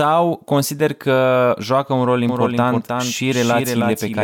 sau consider că joacă un rol important și relațiile pe care